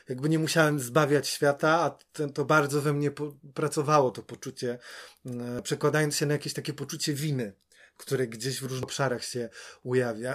jakby nie musiałem zbawiać świata, a ten, to bardzo we mnie po, pracowało to poczucie, mm, e, przekładając się na jakieś takie poczucie winy, które gdzieś w różnych obszarach się ujawia,